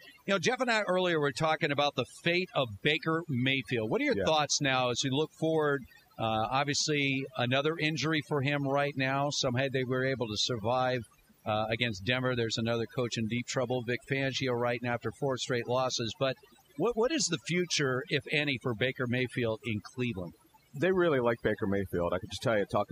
you know, Jeff and I earlier were talking about the fate of Baker Mayfield. What are your yeah. thoughts now as you look forward? Uh, obviously, another injury for him right now. Somehow they were able to survive. Uh, against Denver. There's another coach in deep trouble, Vic Fangio, right now after four straight losses. But what what is the future, if any, for Baker Mayfield in Cleveland? they really like Baker Mayfield. I could just tell you, talking